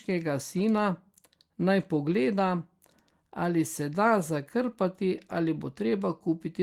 sina, naj pogleda, ali se da zakrpati ali bo treba kupiti